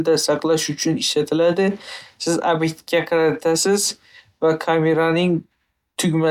saqlash uchun ishlatiladi. Siz ob'ektga qaratasiz va kameraning